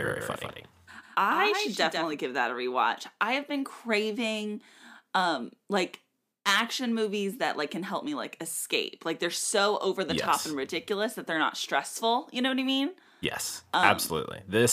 very, very funny. I should definitely give that a rewatch. I have been craving um like action movies that like can help me like escape. Like they're so over the yes. top and ridiculous that they're not stressful. You know what I mean? Yes. Um, absolutely. This